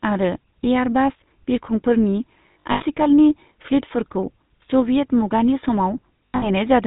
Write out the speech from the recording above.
आरो एयारबास बिरखंफोरनि आथिखालनि फ्लीतफोरखौ स'भियेट मुगानि समाव बानायनाय